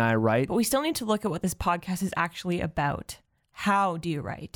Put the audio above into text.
I write. But we still need to look at what this podcast is actually about. How do you write?